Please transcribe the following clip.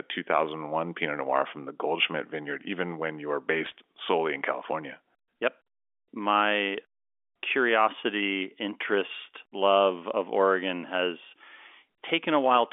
2001 Pinot Noir from the Goldschmidt Vineyard, even when you were based solely in California. Yep. My curiosity, interest, love of Oregon has taken a while